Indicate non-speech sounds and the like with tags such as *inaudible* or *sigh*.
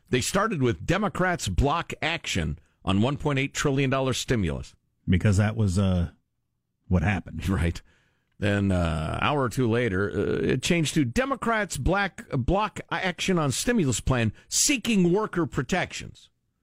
They started with Democrats block action on $1.8 trillion stimulus. Because that was uh, what happened. *laughs* Right. Then uh, hour or two later, uh, it changed to Democrats black, block action on stimulus plan seeking worker protections.